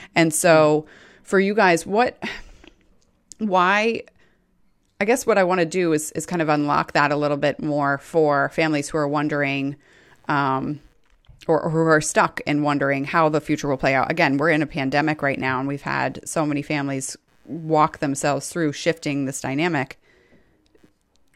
And so mm-hmm. for you guys, what why I guess what I want to do is is kind of unlock that a little bit more for families who are wondering um, or, who are stuck and wondering how the future will play out. Again, we're in a pandemic right now and we've had so many families walk themselves through shifting this dynamic